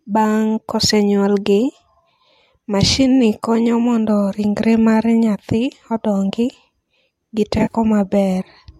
bang' kosenyuol gi. Mashin ni konyo mondo ringre mare nyathi odongi, gi teko maber.